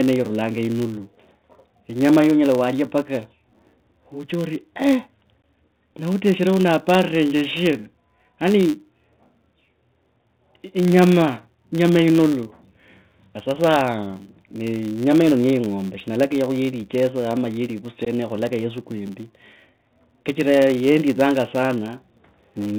yeneyo irulanga inulu yinyama yonyela walya mpaka ouche orii na uteshrenje uno aparenje shina yaani yinyama inulu ne sasa yinyama yino ni ya eng’ombe shinalakaya khu ye lichesa ama ye liuusi yeneyo khulalakaya esuku yindi kachira yenditsanga sana ni